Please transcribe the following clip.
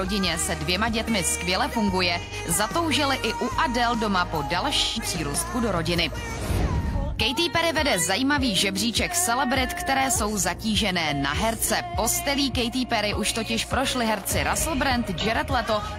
rodině se dvěma dětmi skvěle funguje, zatoužili i u Adele doma po dalším přírůstku do rodiny. Katy Perry vede zajímavý žebříček celebrit, které jsou zatížené na herce. Postelí Katy Perry už totiž prošli herci Russell Brand, Jared Leto,